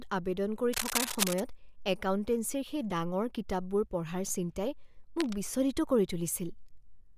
আৱেদন কৰি থকাৰ সময়ত একাউণ্টেঞ্চিৰ সেই ডাঙৰ কিতাপবোৰ পঢ়াৰ চিন্তাই মোক বিচলিত কৰি তুলিছিল।